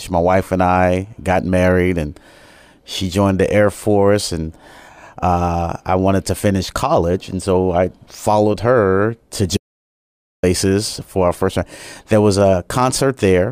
My wife and I got married, and she joined the Air Force, and uh, I wanted to finish college, and so I followed her to places, for our first time. There was a concert there.